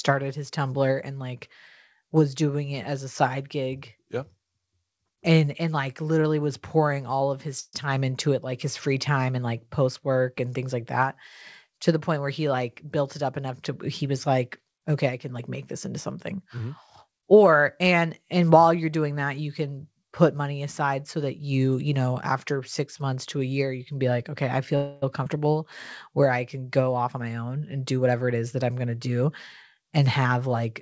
started his Tumblr and like was doing it as a side gig. Yeah. And and like literally was pouring all of his time into it, like his free time and like post work and things like that, to the point where he like built it up enough to he was like, okay, I can like make this into something. Mm-hmm. Or and and while you're doing that, you can put money aside so that you, you know, after six months to a year, you can be like, okay, I feel comfortable where I can go off on my own and do whatever it is that I'm going to do and have like